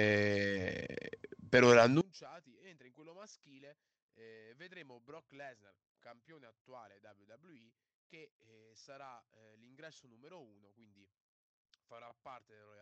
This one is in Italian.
eh, per ora annunciati, mentre in quello maschile eh, vedremo Brock Lesnar, campione attuale WWE, che eh, sarà eh, l'ingresso numero uno, quindi farà parte del Royal